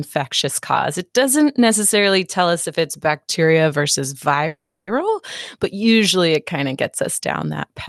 infectious cause. It doesn't necessarily tell us if it's bacteria versus viral, but usually it kind of gets us down that